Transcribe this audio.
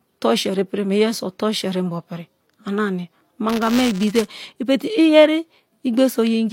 toriseri ipirim be iyeriso toruseri inbo piri ana ni manga me ibite but iyeri igbere so ye ingi